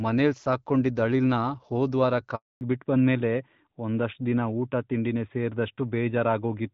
ಮನೆಲ್ ಸಾಕ್ಕೊಂಡಿದ್ದ್ ಅಳಿಲ್ನ ಹೋದ್ವಾರ ಬಿಟ್ಬಂದ್ಮೇಲೆ ಒಂದಷ್ಟ್ ದಿನ ಊಟ ತಿಂಡಿನೇ ಸೇರ್ದಷ್ಟು ಬೇಜಾರಾಗೋಗಿತ್ತು.